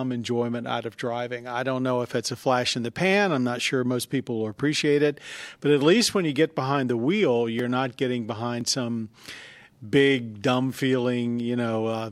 enjoyment out of driving. I don't know if it's a flash in the pan. I'm not sure most people will appreciate it, but at least when you get behind the wheel, you're not getting behind some big dumb feeling, you know, uh,